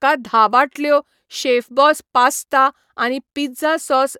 धा बाटल्यो Chef Boss pasta आनी पिझ्झा सॉस